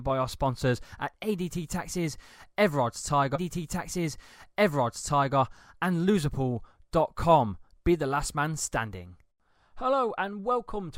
by our sponsors at ADT Taxes, Everard's Tiger, and Loserpool.com. Be the last man standing. Hello and welcome to